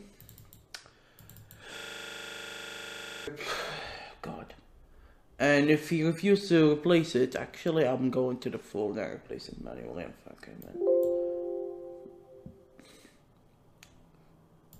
God. And if he refuses to replace it, actually I'm going to the full and replace it manually. I'm fucking man.